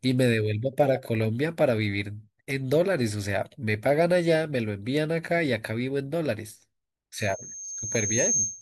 Y me devuelvo para Colombia para vivir en dólares. O sea, me pagan allá, me lo envían acá y acá vivo en dólares. O sea, súper bien.